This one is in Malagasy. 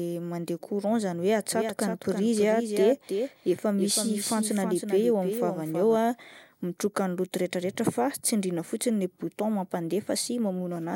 mandeha courant izany hoe atsatoka ny prizy ah de efa misy fantsona lehibe eo amn'ny vavany eo ah mitroka ny loto retraretra fa tsindriana fotsiny ilay boutton mampandefa sy mamono an'azy